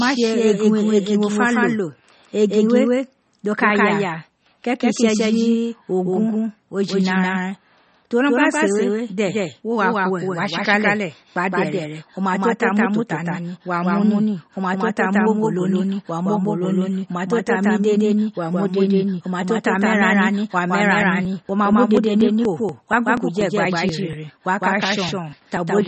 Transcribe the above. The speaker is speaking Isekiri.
wo ga lo, egin we do ka ya, kẹkẹ utsẹji ogin o jima ren, ti wo nọgba see we dẹ wa kuri uwẹrẹ wo wa tsikalẹ gna dẹrẹ o. a to ta mu ututa ni wó wá mu ni o ma to ta mu ogolo ni wo wa mu ogolo ni, wo wa mu ogolo ni, o ma to ta mu ide ni wó wá mu ide ni, o ma to ta meran ni wa mẹran ni wo ma mu dede ni kuro wa hna ujẹrẹ gna jighirin, wó wá ka tson ta bi o